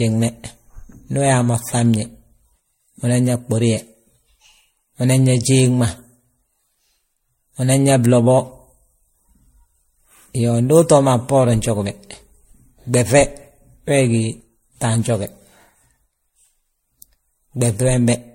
nji)nne, ndu uyaa mo bŧabñe, unan yaa ɓuri ye, unan yaa jéeŋ ma unan yaa blobo. Iyoo, ndu utoo mo a bboorin jog be, ɓeŧe, wee gí ta joge, ɓeŧi wembe,